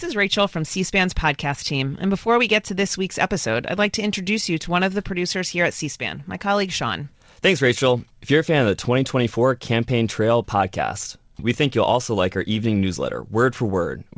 is Rachel from C SPAN's podcast team. And before we get to this week's episode, I'd like to introduce you to one of the producers here at C SPAN, my colleague Sean. Thanks, Rachel. If you're a fan of the 2024 Campaign Trail podcast, we think you'll also like our evening newsletter, Word for Word,